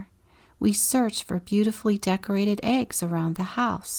We search for beautifully decorated eggs around the house.